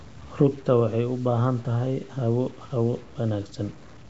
Rugta waxay u baahan tahay hawo hawo wanaagsan.